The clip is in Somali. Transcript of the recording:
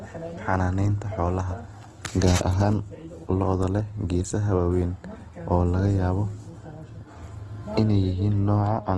xananeta xolaha gar ahan lodha leh gesaha wawen oo laga yawa in ee yahan noca